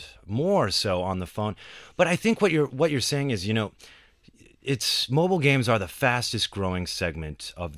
more so on the phone. But I think what you're what you're saying is, you know, it's mobile games are the fastest growing segment of